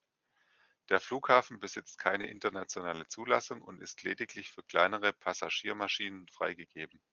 Der Flughafen besitzt keine internationale Zulassung und ist lediglich für kleinere Passagiermaschinen freigegeben.